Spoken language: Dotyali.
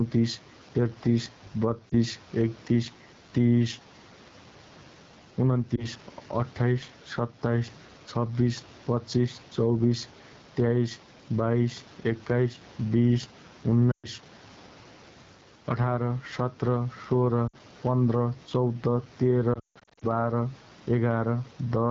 चौतिस, तेत्तिस, बत्तिस, एकतिस, तिस, उनन्तिस, अट्ठाइस, सत्ताइस, छब्बिस, पच्चिस, चौबिस, तेइस, बाइस, एक्काइस, बिस, उन्नाइस, अठार, सत्र, सोह्र, पन्ध्र, चौध, तेह्र, बाह्र, एघार,